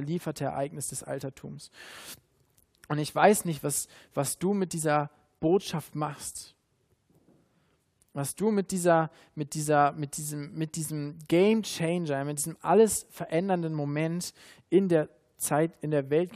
überlieferte Ereignis des Altertums. Und ich weiß nicht, was, was du mit dieser Botschaft machst. Was du mit dieser, mit dieser, mit diesem, mit diesem Game Changer, mit diesem alles verändernden Moment in der Zeit, in der